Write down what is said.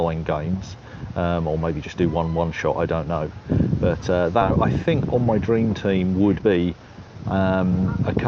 games, um, or maybe just do one one shot. I don't know, but uh, that So I think on my dream team would be um, a